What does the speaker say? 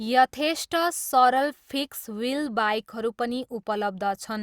यथेष्ट सरल fix wheel बाइकहरू पनि उपलब्ध छन्।